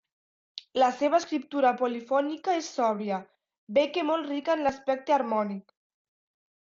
La seva escriptura polifònica és sòbria, bé que molt rica en l'aspecte harmònic.